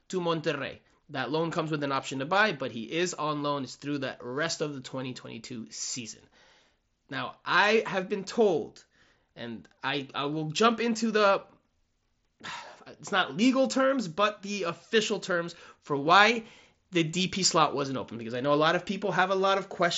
to Monterrey. That loan comes with an option to buy, but he is on loan. It's through the rest of the 2022 season. Now, I have been told and I I will jump into the it's not legal terms, but the official terms for why the DP slot wasn't open because I know a lot of people have a lot of questions